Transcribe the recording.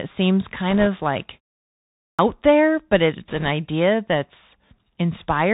seems kind of like out there, but it's an idea that's inspired